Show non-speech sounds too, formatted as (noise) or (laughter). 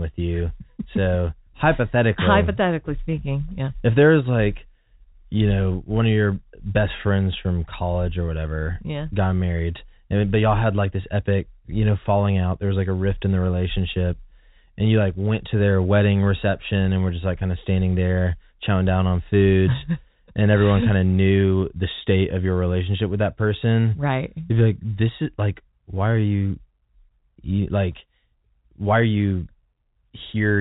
with you. So (laughs) hypothetically, hypothetically speaking, yeah. If there is like you know, one of your best friends from college or whatever yeah. got married, and but y'all had like this epic, you know, falling out. There was like a rift in the relationship, and you like went to their wedding reception, and we're just like kind of standing there chowing down on food, (laughs) and everyone kind of knew the state of your relationship with that person. Right. You'd be like, this is like, why are you, you like, why are you here